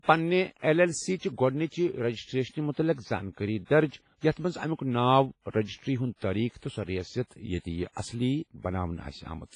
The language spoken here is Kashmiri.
پنٛنہِ ایٚل ایٚل سی چہِ گۄڈنِچہِ ریٚجِسٹرٛیشَنہِ مُتعلِق زانٛکٲری درٕج، یَتھ منٛز ،اَمیُوک ناو، ریٚجِسٹرٛی ہٗند تٲریٖخ، تہٕ سۄ رِیاست ییٚتہِ یہِ اصلی بناونہٕ اسہِ آمٕژ۔